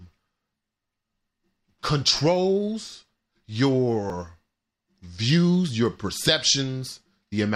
controls your views, your perceptions, the amount